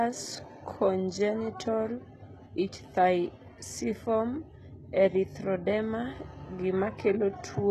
congenital ichthyosiform erythroderma gima kelo